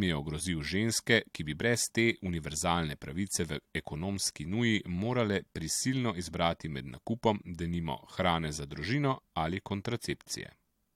je ogrozil ženske, ki bi brez te univerzalne pravice v ekonomski nuji morale prisilno izbrati med nakupom, denimo, hrane za družino ali kontracepcije.